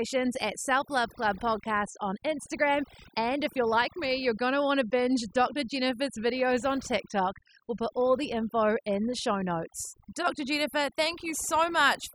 at Self Love Club Podcast on Instagram. And if you're like me, you're going to want to binge Dr. Jennifer's videos on TikTok. We'll put all the info in the show notes. Dr. Jennifer, thank you so much